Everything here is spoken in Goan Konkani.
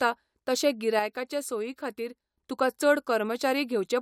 तशे गिरायकांचे सोयीखातीर तुका चड कर्मचारी घेवचे